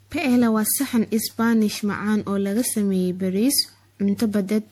Paella waa saxan Isbaanish macaan oo lagu sameeyay bariis, cunto badeed